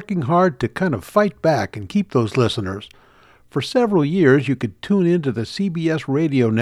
hard to kind of fight back and keep those listeners. For several years, you could tune into the CBS radio